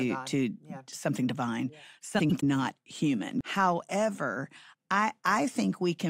to to, to something divine, something not human. However, I, I think we can